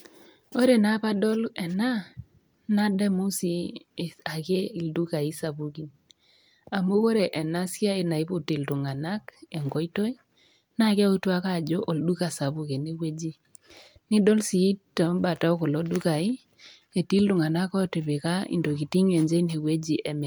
Ore naa pee adol ena, nadamu sii ake ildukain sapukin, amu ore ena Siai naiput iltung'ana enkoitoi, naa keutu ake ajo olduka sapuk ene wueji, nidol sii too imbat oo kulo dukai etii iltung'ana otipika intokitin enye ine wueji